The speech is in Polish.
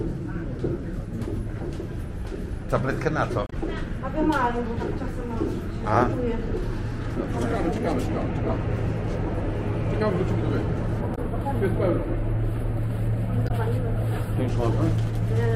Tabletkę na co? A wy mają, bo tak czasem A? No, czekamy, czekamy, czekamy, czekamy. Czekamy, do ciebie dowie. Jest pełno. To już mogę? Nie,